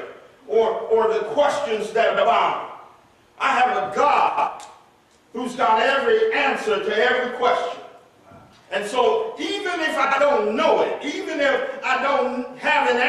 or, or the questions that abound. I have a God who's got every answer to every question. And so even if I don't know it, even if I don't have an